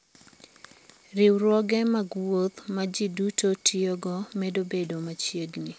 Riwruoge mag wuoth ma ji duto tiyogo medo bedo machiegni.